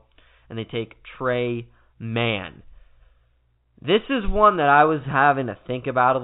and they take Tre man. This is one that I was having to think about a